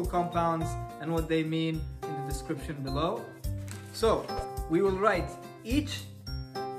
compounds and what they mean in the description below. So, we will write each